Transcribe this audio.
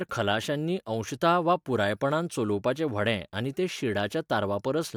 खलाश्यांनी अंशतः वा पुरायपणान चलोवपाचें व्हडें आनी तें शिडाच्या तारवापरस